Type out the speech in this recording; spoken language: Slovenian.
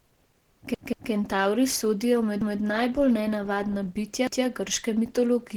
Kentavri sodijo med najbolj nenavadna bitja grške mitologije.